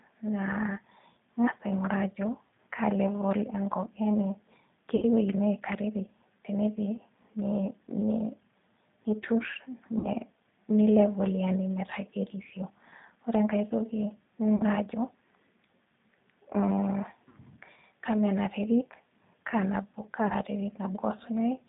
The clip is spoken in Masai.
eng'as aing'oru level enkop ketii wuejitin neikarere tenetii nitur metaa kerisio ore enkae toki ningiruaa enterit Ajo Kaa nabo kosunyai